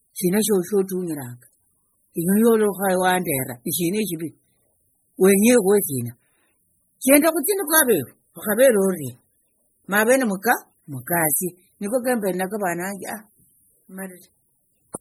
Shina sho shotunyira iwe yokhali wandera nishina eshivi wenya okhuhe shina chenda khutsie niko avefu okhavere orie mavene mukasie niko kembere nako vana vanje malire.